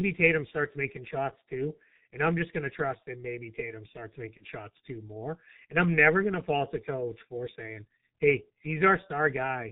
Tatum starts making shots too. And I'm just going to trust that maybe Tatum starts making shots too more. And I'm never going to fault the coach for saying, hey, he's our star guy.